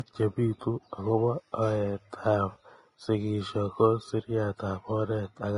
chebitu akobo aet ab sikisho ko siriat ab oret ak